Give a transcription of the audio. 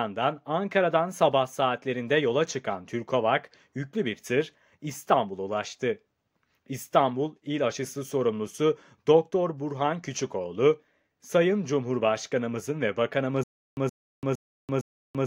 yandan Ankara'dan sabah saatlerinde yola çıkan Türkovak yüklü bir tır İstanbul'a ulaştı. İstanbul İl Aşısı Sorumlusu Doktor Burhan Küçükoğlu, Sayın Cumhurbaşkanımızın ve bakanımızın